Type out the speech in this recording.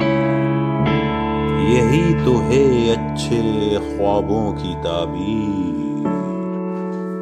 यही तो है अच्छे ख्वाबों की ताबीर